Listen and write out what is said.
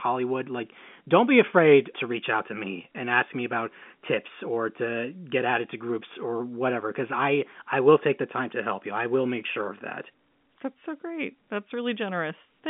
hollywood like don't be afraid to reach out to me and ask me about tips or to get added to groups or whatever because i i will take the time to help you i will make sure of that that's so great that's really generous